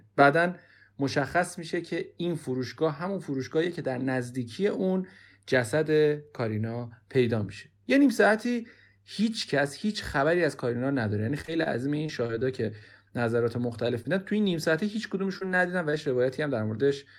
بعدا مشخص میشه که این فروشگاه همون فروشگاهی که در نزدیکی اون جسد کارینا پیدا میشه یه نیم ساعتی هیچ کس هیچ خبری از کارینا نداره یعنی خیلی عظیم این شاهدا که نظرات مختلف میدن توی نیم ساعته هیچ کدومشون ندیدم و هیچ روایتی هم در موردش